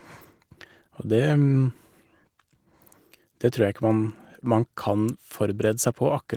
Og det det trur jeg ikke man man kan forberede seg på, akkurat